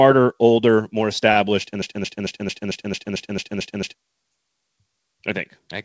smarter, older, more established, and the I think I